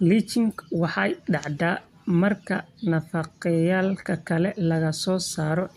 Leaching waxay dhacdaa marka nafaqeeyayaalka laga soo saaro